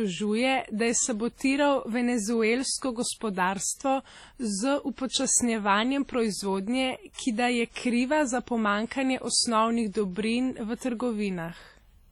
obtožuje, da je sabotiral venezuelsko gospodarstvo z upočasnjevanjem proizvodnje, ki da je kriva za pomanjkanje osnovnih dobrin v trgovinah.